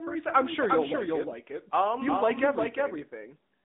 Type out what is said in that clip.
for some reason. I'm sure you'll like it. Um, you like everything.